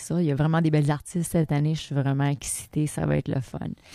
ça. Il y a vraiment des belles artistes cette année. Je suis vraiment excitée. Ça va être le fun.